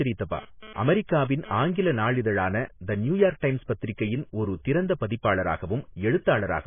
தபா அமெரிக்காவின் ஆங்கில நாளிதழான த நியூயார்க் டைம்ஸ் பத்திரிகையின் ஒரு திறந்த பதிப்பாளராகவும் எழுத்தாளராகவும்